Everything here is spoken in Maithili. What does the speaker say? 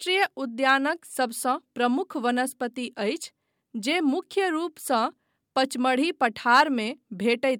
उद्यानक सभसँ प्रमुख वनस्पति अछि जे मुख्य रूपसँ पचमढ़ी पठारमे भेटैत